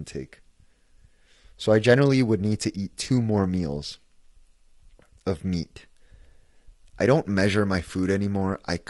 intake. So I generally would need to eat two more meals of meat I don't measure my food anymore. I